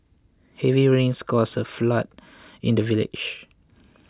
heavy rains caused a flood in the village